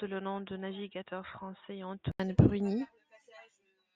le nom du navigateur français Antoine Bruny